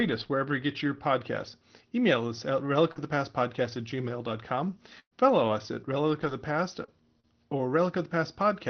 Rate us wherever you get your podcasts. Email us at relicofthepastpodcast at gmail.com. Follow us at Relic of the Past or Relic of the Past Podcast